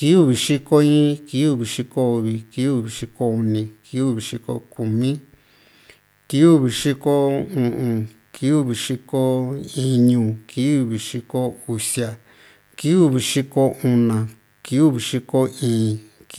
kii uvi xiko in, kii uvi xiko uni, kii uvi xiko kumi, kii uvi xiko u´un, kii uvi xiko iñu, kii uvi xiko usia, kii uvi xiko una, kii uvi xiko íín,